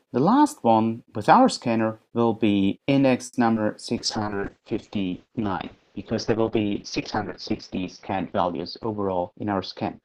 The last one with our scanner will be index number 659 because there will be 660 scanned values overall in our scan.